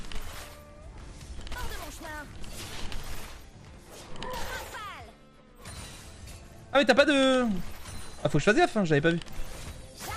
Ah mais t'as pas de... Ah faut que je fasse gaffe, hein, j'avais pas vu.